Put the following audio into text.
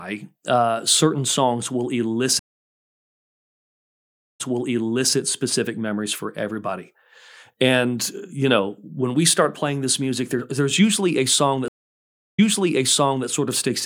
uh, certain songs will elicit specific memories for everybody. And you know, when we start playing this music, there, there's usually a song that sort of sticks